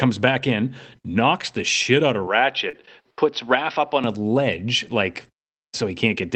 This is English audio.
comes back in, knocks the shit out of Ratchet, puts Raf up on a ledge, like, so he can't get